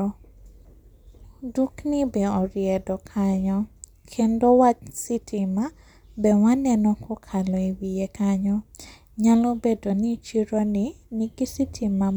Dukni be oriedo kanyo, kendo wach sitima be waneno kokalo e wie kanyo, nyalo bedoni chironi nigi sitima